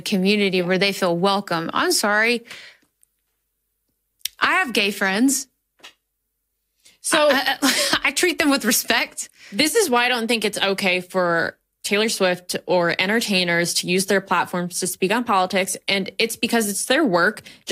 community where they feel welcome i'm sorry i have gay friends so I, I, I treat them with respect. This is why I don't think it's okay for Taylor Swift or entertainers to use their platforms to speak on politics. And it's because it's their work.